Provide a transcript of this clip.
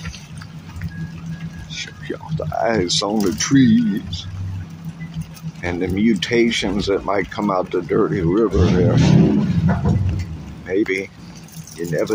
Show y'all the eyes on the trees and the mutations that might come out the dirty river there. Maybe. You never